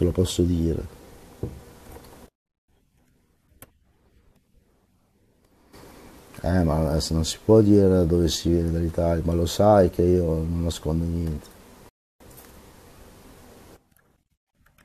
lo posso dire. Eh, ma adesso non si può dire dove si viene dall'Italia, ma lo sai che io non nascondo niente.